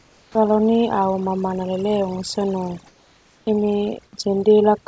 Nai au mamana leleo nga sona ini jendela